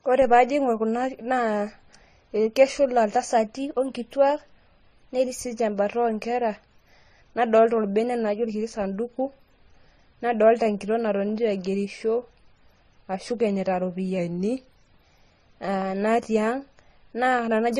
Ore pajo aingur kunaa naa keshula ntasati onkituak, netii ainche embata onkera ,nadolta orbeni naji otii osanduku ,nadolta enkitok natonta enkeisho arashu ikenita ropiyiani aa natii aang na tanajaingor